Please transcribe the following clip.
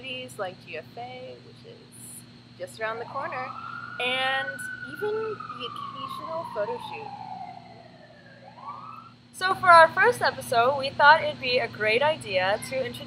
like GFA, which is just around the corner, and even the occasional photo shoot. So for our first episode, we thought it'd be a great idea to introduce